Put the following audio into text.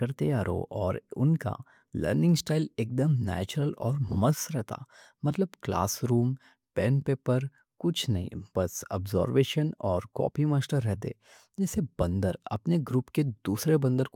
کرتے یارو اور ان کا لرننگ اسٹائل اکدم نیچرل اور مزہ رہتا۔ مطلب کلاس روم پین پیپر کچھ نہیں، بس آبزرویشن اور کاپی ماسٹر رہتے۔ جیسے بندر اپنے گروپ کے دوسرے بندر